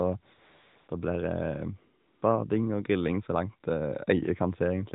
Og der blir bading og grilling så langt øyet kan se, egentlig.